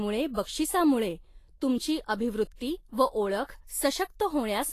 बक्षीसामुळे तुमची अभिवृत्ती व ओळख सशक्त होण्यास